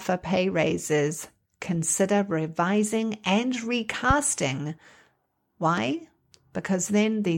offer pay raises, consider revising and recasting. Why? Because then these